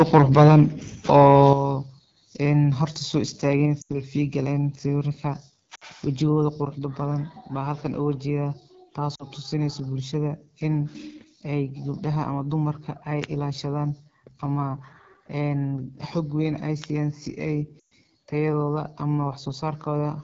qurux badan oo horta soo ustaagen sawiirka wajigooda quruxda badan baan halkan ooga jeeda taas tusineyso bulshada in gabdaha ama dumarka aay ilaashadaan ama xog weyn aay siiyan si aay tayadooda ama wax soo saarkooda